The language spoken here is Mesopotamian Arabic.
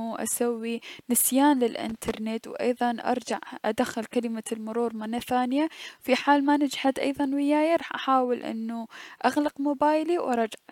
اسوي نسيان للأنترنت و ارجع ادخل كلمة المرور مرة ثانية, في حال ما نجحت ايضا وياية راح احاول انو اغلق موبايلي و ارج-